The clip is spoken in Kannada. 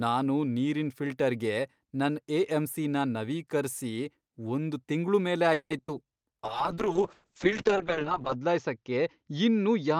ನಾನು ನೀರಿನ್ ಫಿಲ್ಟರ್ಗೆ ನನ್ ಎ.ಎಂ.ಸಿ.ನ ನವೀಕರ್ಸಿ ಒಂದ್ ತಿಂಗ್ಳು ಮೇಲೇ ಆಯ್ತು, ಆದ್ರೂ ಫಿಲ್ಟರ್ಗಳ್ನ ಬದ್ಲಾಯ್ಸಕ್ಕೆ ಇನ್ನೂ